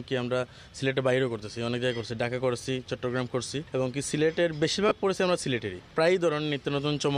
কি আমরা সিলেটের বাইরেও করতেছি অনেক জায়গায় করছি ঢাকা করছি চট্টগ্রাম করছি এবং কি সিলেটের বেশিরভাগ পড়েছি আমরা সিলেটেরই প্রায় ধরুন নিত্য নতুন চমক